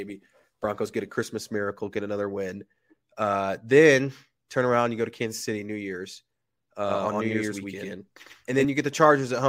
Maybe Broncos get a Christmas miracle, get another win. Uh, then turn around, you go to Kansas City New Year's uh, on New Year's weekend, and then you get the Chargers at